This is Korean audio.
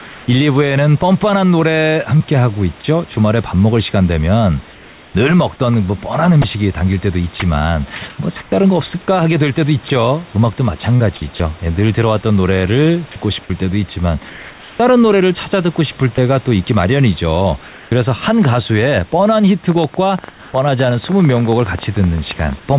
1, 2부에는 뻔뻔한 노래 함께 하고 있죠. 주말에 밥 먹을 시간 되면 늘 먹던 뭐 뻔한 음식이 당길 때도 있지만 뭐 색다른 거 없을까 하게 될 때도 있죠. 음악도 마찬가지죠. 예, 늘 들어왔던 노래를 듣고 싶을 때도 있지만 색다른 노래를 찾아 듣고 싶을 때가 또 있기 마련이죠. 그래서 한 가수의 뻔한 히트곡과 뻔하지 않은 숨은 명곡을 같이 듣는 시간 뻔뻔한